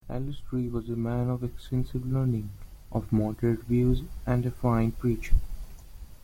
Allestree was a man of extensive learning, of moderate views and a fine preacher.